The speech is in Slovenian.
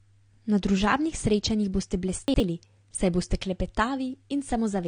Na družabnih srečanjih boste blesteli, saj boste klepetavi in